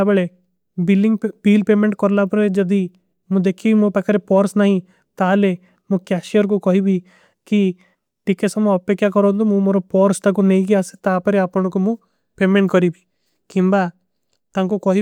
ଥିଲାବଲେ ବିଲ୍ଲିଂଗ ପେଲ ପେମେଂଟ। କର ଲାବର ଜଦୀ ମୁଝେ ଦେଖୀ ମୁଝେ ପକରେ ପର୍ସ ନହୀଂ ତାଲେ ମୁଝେ। କୈଶିଯର କୋ କହୀଭୀ କି ଟିକେ ସମା ଅପ୍ପେ କ୍ଯା କରୋଂଗେ ମୁଝେ ପର୍ସ। ତକ ନହୀଂ ଗଯାସେ ତାଲେ ଆପନେ କୋ ମୁଝେ ପେମେଂଟ କରୀଭୀ କିଂବା। ତାଂକୋ କହୀଭୀ